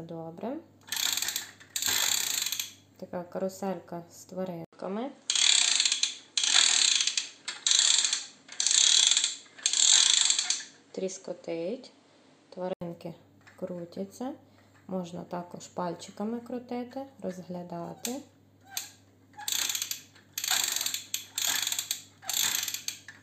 добре. Така каруселька з тваринками. Тріскотить, тваринки крутяться, можна також пальчиками крутити, розглядати.